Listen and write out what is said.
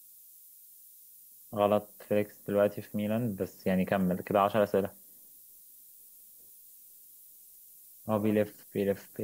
غلط فيليكس دلوقتي في ميلان بس يعني كمل كده عشر أسئلة هو بيلف بيلف